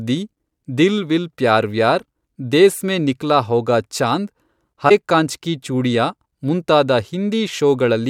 the, Dil Vil Pyaar Vyaar, Des Mein Nikla Hoga Chand, Kaanch Ki Choodiyan ಮುಂತಾದ ಹಿಂದಿ ಶೋಗಳಲ್ಲಿ